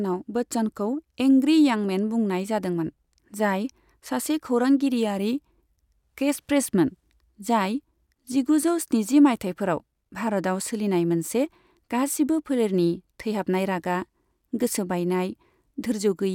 बच्चनखौ 'angry young man' बुनाय जादोंमोन, जाय सासे खौरांगिरियारि केचफ्रेजमोन, जाय जिगुजौ स्निजि माइथायफोराव भारतआव सोलिनाय मोनसे गासिबो फोलेरनि थैहाबनाय रागा, गोसो बायनाय, धोर्ज'